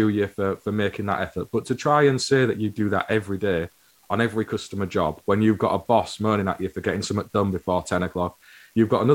you for, for making that effort. But to try and say that you do that every day on every customer job, when you've got a boss moaning at you for getting something done before 10 o'clock, you've got another